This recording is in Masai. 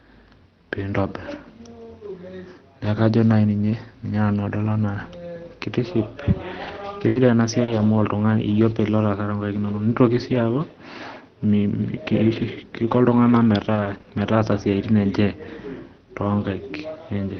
pee intobir neeku kajo doi ninye amu iyei openy olo aas toonkaek inonok. nitoki sii aku Kiko iltunganak metaasa siaitin enche toonkaek enye